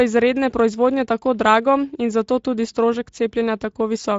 iz redne proizvodnje tako drago in zato tudi strošek cepljenja tako visok?